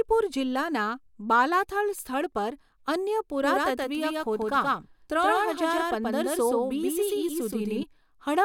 જિલ્લાના બાલાથલ સ્થળ પર અન્ય પુરાતત્ત્વીય ખોદકામ ત્રણ હજાર પંદરસો બીસીઈ સુધીની